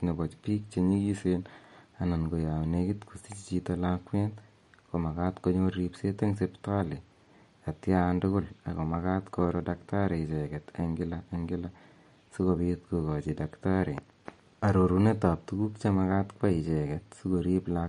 nepo piik chotok che nyikisen anan ko ya nekit kosich chito lakwet ko makat konyor chito ripseet eng' sipitali atian tugul. Ako makat koro daktari icheget eng' kila eng' kila si kopit kokachi daktari arorunet ap tuguuk che makat koyai icheget si korip